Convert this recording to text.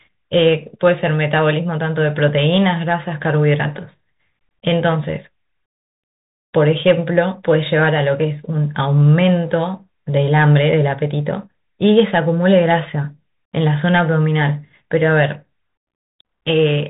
Eh, puede ser metabolismo tanto de proteínas, grasas, carbohidratos. Entonces, por ejemplo, puede llevar a lo que es un aumento del hambre, del apetito, y que se acumule grasa en la zona abdominal. Pero a ver, eh,